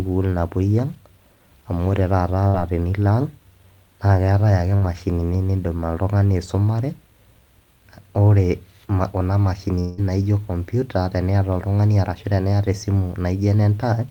sukuul napuoi aang' amu ore taa taata tenilo ang' naa keatai ake imashinini niindim oltung'ani aisumare, ore Kuna mashinini naijo kompyuta teneyiolo oltung'ani aisumare ashu teniata esimu naijo enentach